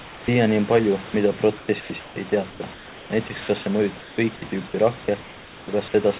Siiani on palju, mida protsessist ei teata, näiteks kas see mõjutab kõike tüüpi rakke ja kas seda